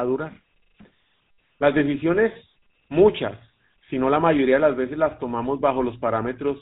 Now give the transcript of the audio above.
durar. Las decisiones, muchas, si no la mayoría de las veces las tomamos bajo los parámetros